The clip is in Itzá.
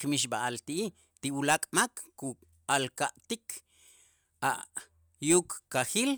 men b'a'ax ti'ij ti ulaak' mak ku'alka'tik a' yuk kajil